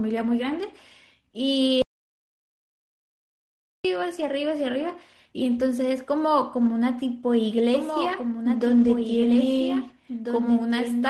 familia muy grande. Y arriba, hacia arriba, hacia arriba. Y entonces es como, como una tipo iglesia donde tiene como una estatua